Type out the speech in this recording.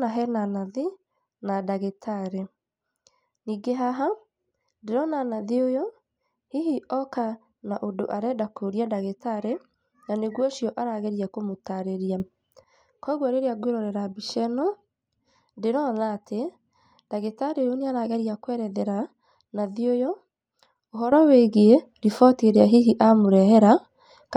hena nathi na ndagĩtarĩ. Ningĩ haha, ndĩrona nathi ũyũ, hihi oka na ũndũ arenda kũria ndagĩtarĩ, na nĩguo ũcio arageria kũmũtarĩria. Koguo rĩrĩa ngwĩrorera mbica ĩno, ndĩrona atĩ, ndagĩtarĩ ũyũ nĩ arageria kwerethera nathi ũyũ, ũhoro wĩgiĩ riboti ĩrĩa hihi amũrehera